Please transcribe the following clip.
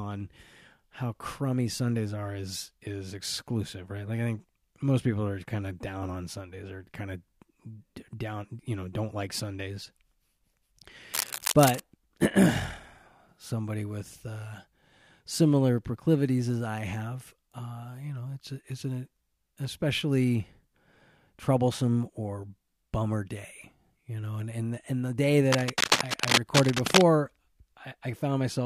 on how crummy Sundays are is is exclusive, right? Like I think most people are kind of down on Sundays or kind of down, you know, don't like Sundays. But somebody with uh, similar proclivities as I have, uh, you know, it's a, it's an especially troublesome or bummer day, you know. And and and the day that I I, I recorded before, I, I found myself